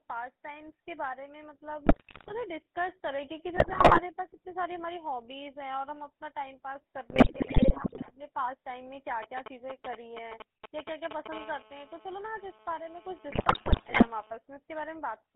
पास times के बारे में मतलब कुछ डिस्कस करें क्योंकि जैसे हमारे पास इतनी सारी हमारी हॉबीज हैं और हम अपना टाइम पास करने के लिए हमने अपने पास टाइम में क्या क्या चीजें करी हैं या क्या क्या पसंद करते हैं तो चलो ना आज इस बारे में कुछ डिस्कस करते हैं हम आपस में इसके बारे में बातचीत